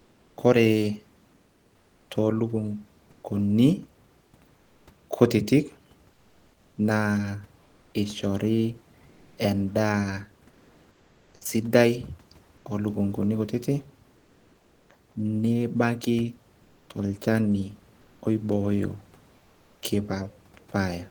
ore toolukunkuni, kutitik naa ishori edaa sidai oolukunkuni kutitik, nebaki tolchani oibooyo payapayan.